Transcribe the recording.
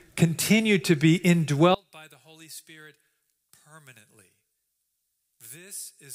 continue to be indwelt by the Holy Spirit permanently. This is